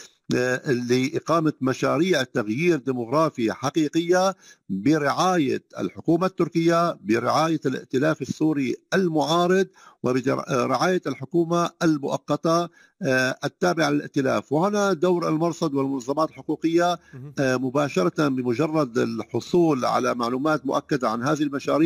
لإقامة مشاريع تغيير ديمغرافي حقيقية برعاية الحكومة التركية برعاية الائتلاف السوري المعارض وبرعاية الحكومة المؤقتة آه، التابعة للائتلاف وهنا دور المرصد والمنظمات الحقوقية آه، مباشرة بمجرد الحصول على معلومات مؤكدة عن هذه المشاريع